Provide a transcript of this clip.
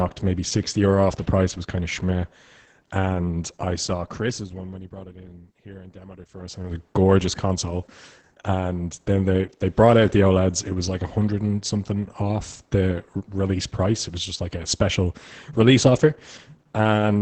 knocked maybe sixty euro off the price. It was kind of schmeh and I saw Chris's one when he brought it in here and demoed it for us, and it was a gorgeous console and then they they brought out the OLEDs. It was like a hundred and something off the release price. It was just like a special release offer, and